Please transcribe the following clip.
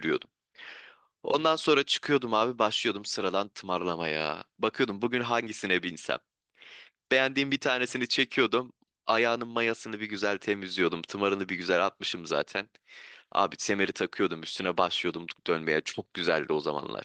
kürüyordum. Ondan sonra çıkıyordum abi başlıyordum sıradan tımarlamaya. Bakıyordum bugün hangisine binsem. Beğendiğim bir tanesini çekiyordum. Ayağının mayasını bir güzel temizliyordum. Tımarını bir güzel atmışım zaten. Abi semeri takıyordum üstüne başlıyordum dönmeye. Çok güzeldi o zamanlar.